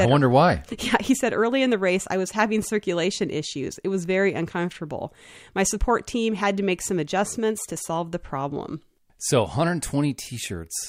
I wonder why. Yeah, he said early in the race I was having circulation issues. It was very uncomfortable. My support team had to make some adjustments to solve the problem. So, 120 t-shirts.